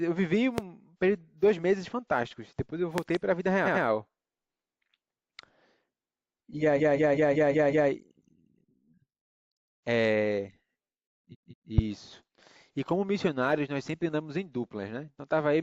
vivi um período, dois meses fantásticos. Depois eu voltei para a vida real. E aí, é, isso. E como missionários, nós sempre andamos em duplas, né? Então tava aí